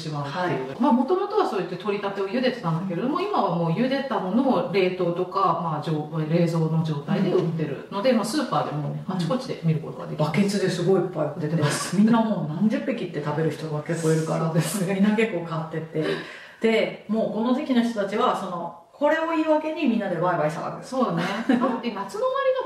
しまうっていう、うん、まあもともとはそうやって取り立てを茹でてたんだけれども今はもう茹でたものを冷凍とか、まあ、冷蔵の状態で売ってるので、まあ、スーパーでも、ね、あちこちで見ることができる、うん、バケツですごいいっぱい出てます みんなもう何十匹って食べる人が結構いるからです、みんな結構買っててでもうこの時期の人たちはそのこれを言い訳にみんなでワイワイ騒ぐそうだねパッティ夏の終わりの